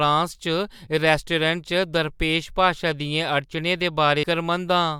France च रैस्टोरैंटें च दरपेश भाशा दियें अड़चनें दे बारे फिकरमंद आं।